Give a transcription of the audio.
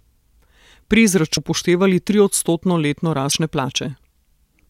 Pri izračunu upoštevali triodstotno letno rast povprečne plače.